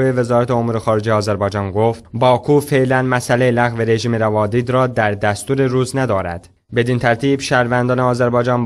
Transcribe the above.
وزارت امور خارجه آذربایجان گفت باکو فعلا مسئله لغو رژیم روادید را در دستور روز ندارد بدین ترتیب شهروندان آذربایجان